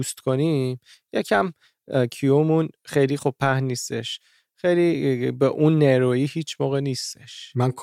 کنیم یکم کیومون خیلی خب پهن نیستش خیلی به اون نرویی هیچ موقع نیستش من